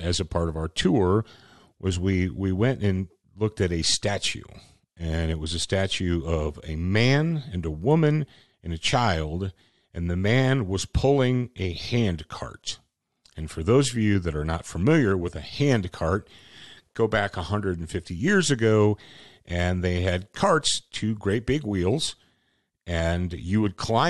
a part of our tour was we we went and looked at a statue. And it was a statue of a man and a woman and a child. And the man was pulling a hand cart. And for those of you that are not familiar with a hand cart, go back 150 years ago and they had carts, two great big wheels, and you would climb